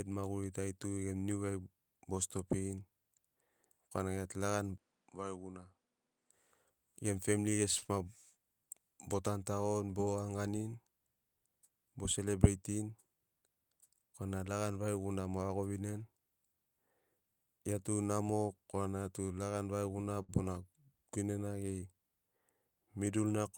maguriri taritu gem new year ai bo stopirini korana gia tu lagani variguna gemu femili gesi ma botanu tagoni, bogo ganiganini, bo celebrating korana lagani variguna ma oiago viniani. Giatu namo korana giatu lagani variguna bona guinena geri middle na